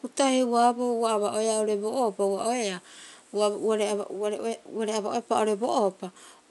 kukupita heuaabo ua aba'oeaa oo'ore bo ohopa ua'oeaa, uare aba, uare oe, uare aba'oepa oo'ore bo ohopa,